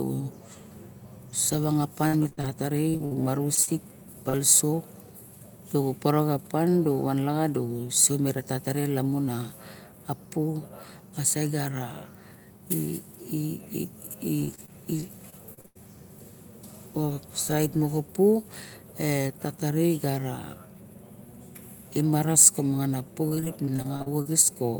savang a pana me i donom du van laxa xataun ma ma pon ma segar sait moxapu etata i malas kar mangan ma talien mana malas pu